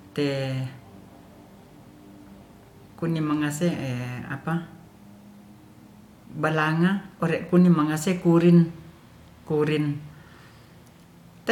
kuni mangase e apa balanga ore kuning mangase ore kurin